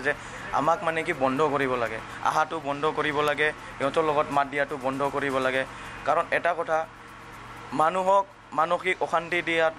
যে আমাক মানে কি বন্ধ কৰিব লাগে আহাটো বন্ধ কৰিব লাগে সিহঁতৰ লগত মাত দিয়াটো বন্ধ কৰিব লাগে কাৰণ এটা কথা মানুহক মানসিক অশান্তি দিয়াটো